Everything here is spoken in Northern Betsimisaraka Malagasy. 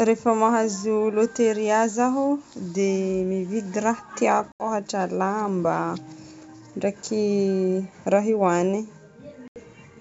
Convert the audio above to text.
Rehefa mahazo lôteria zaho dia mividy raha tiako ôhatra lamba, ndraiky raha hohagny.